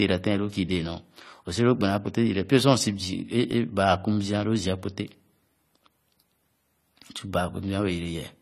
tèèra tɛɛnlóó kii dee nyɔ, o’su lōō gbene akpotéh yere, piosor zii, é é baa akum zia lō zii akpitéḥ o’su baa akum zia yere yɛɛ.